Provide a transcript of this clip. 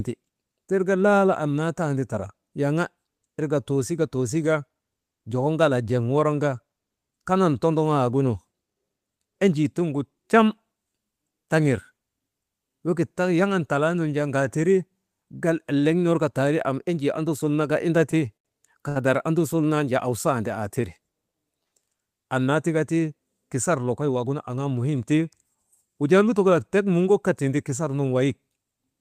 tirka laala annaa taani tara yaŋa irka toosika, toosika joko ŋalaa jiŋ worŋoka kanan tondoŋoo waagunu enjii tiŋgu trem taŋir wekik «hesitation» yaŋan talaanun jaa ŋaatirii gal eleŋ ner kaa taari am enjii andusulnaka inda ti kadar andusulnaan jaa awasandi aatiri. Annaa tika ti, kisar lokoky waagunu aŋaa muhim ti, wujaa lutokalak tek nuyok kaa tinbi kisar nun wayik.